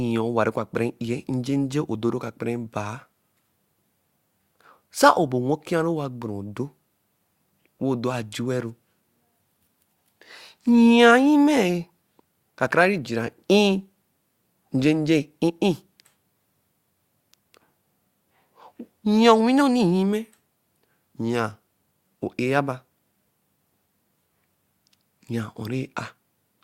ɛyia owa rɔ ɔka kpara e-ie njeje odo rɔ ɔka kpara baaSɛ a-o bɛ onwi okwia rɛ owa gbura odo, wɛ odo sjue-ru, yia nnyimɛ-ɛ. Ka karari jira ii njeje i’ii. Yia onwi nɔni nnyimɛ, yia o-e yaba, yia o’o rɛ a.